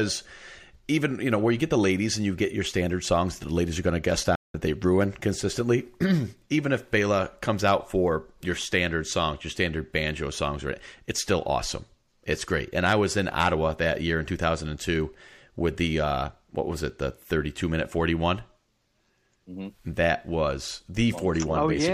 even, you know, where you get the ladies and you get your standard songs that the ladies are going to guest on that they ruin consistently, even if Bela comes out for your standard songs, your standard banjo songs, right, it's still awesome. It's great. And I was in Ottawa that year in 2002 with the, uh, what was it, the 32 minute 41 Mm-hmm. That was the 41, oh, basically.